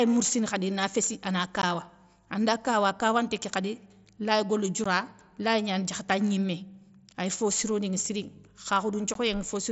mourssini khadi na féssi ana kawa, anda kawa, akawanté ké khadi, lay golo dioura, lay gnana diakhtagnimé ay fossironinŋe siri, khakhdou nthiokhéyéŋa